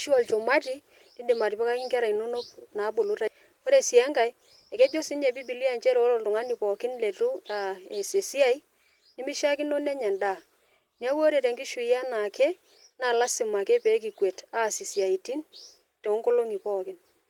olchumati ,lindim atipikaki inkera inonok naabulu . Ore sii enake ekejo siinye bibilia ore oltungani pookin leitu eas esiai , nemishiakino nenya endaa. Niaku ore te enkishui eanake naa lasima ake pee kikwet aas isiatin toonkolongi pookin.